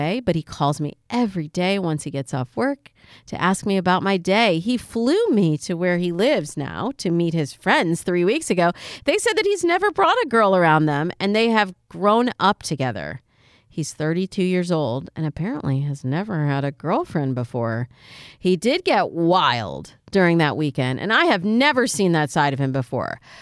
but he calls me every day once he gets off work to ask me about my day. He flew me to where he lives now to meet his friends three weeks ago. They said that he's never brought a girl around them and they have grown up together. He's 32 years old and apparently has never had a girlfriend before. He did get wild during that weekend, and I have never seen that side of him before